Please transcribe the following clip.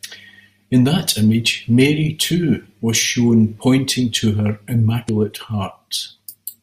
In that image, Mary too was shown pointing to her "Immaculate Heart".